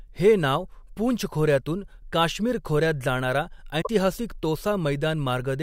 हे नाव पुंछ खोऱ्यातून काश्मीर खोऱ्यात जाणारा ऐतिहासिक तोसा मैदान मार्ग